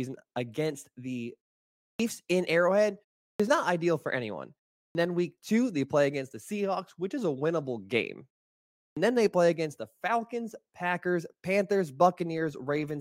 season against the Chiefs in Arrowhead, is not ideal for anyone. then week two, they play against the Seahawks, which is a winnable game. And then they play against the Falcons, Packers, Panthers, Buccaneers, Ravens,